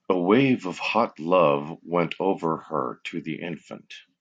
A wave of hot love went over her to the infant.